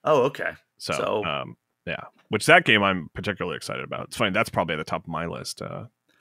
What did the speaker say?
Oh, okay. So, so um, yeah. Which that game I'm particularly excited about. It's funny. That's probably at the top of my list. Uh,